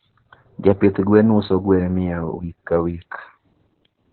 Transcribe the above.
Japidh gwen uso gwen mia wik ka wik